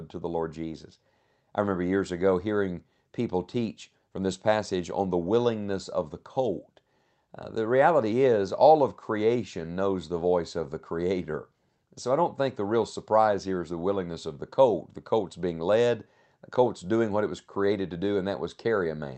to the Lord Jesus. I remember years ago hearing people teach from this passage on the willingness of the colt. Uh, the reality is, all of creation knows the voice of the Creator. So I don't think the real surprise here is the willingness of the colt. The colt's being led, colt's doing what it was created to do, and that was carry a man.